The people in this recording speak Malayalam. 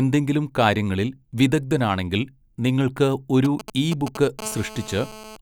എന്തെങ്കിലും കാര്യങ്ങളിൽ വിദഗ്ധനാണെങ്കിൽ, നിങ്ങൾക്ക് ഒരു ഇ ബുക്ക് സൃഷ്ടിച്ച്